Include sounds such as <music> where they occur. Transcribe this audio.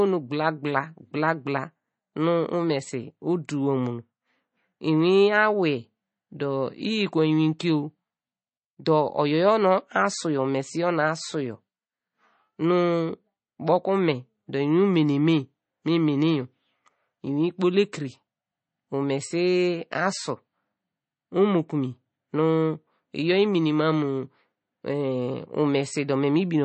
nu gbula gbula gbula gbula mu umesi oduwo minu inwin awiye dir lyi kuo inwinkio dor oyor yor mi asu yor umesi yor nu asu yor nu ube ku me dor inwin umeru nu mi mene yor inwin ikpol ekire, umesi asu omo ku me nu <unintelligible> nam mu <hesitation> umesi dor me mi hine